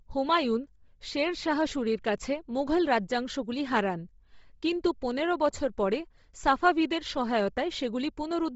হুমায়ুন শের শাহ সুরির কাছে মুঘল রাজ্যাংশগুলি হারান, কিন্তু পনেরো বছর পরে সাফাভিদের সহায়তায় সেগুলি পুনরুদ্ধার